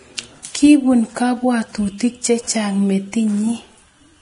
Kibun kabwatutik chechang metinyi